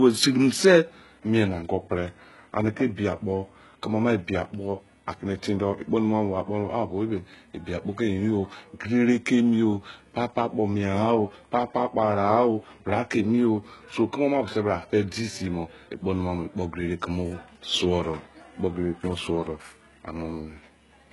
seriman se miena ongopere aneke ebia akpoo ikemen awan ebiakpoo ane itendoude ikpoo nimiyaan ani wee ebia kpooke yuiren moo papakpoo mienghan papakpoo areaoo keme aman mese brake idisine ikpoo numaan gererekemee